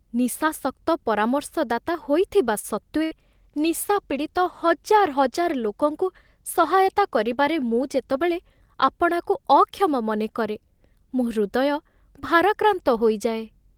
ନିଶାସକ୍ତ ପରାମର୍ଶଦାତା ହୋଇଥିବା ସତ୍ତ୍ୱେ, ନିଶା ପୀଡ଼ିତ ହଜାର ହଜାର ଲୋକଙ୍କୁ ସହାୟତା କରିବାରେ ମୁଁ ଯେତେବେଳେ ଆପଣାକୁ ଅକ୍ଷମ ମନେକରେ, ମୋ ହୃଦୟ ଭାରାକ୍ରାନ୍ତ ହୋଇଯାଏ।